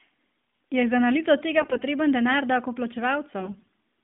Je za analizo tega potreben denar davkoplačevalcev?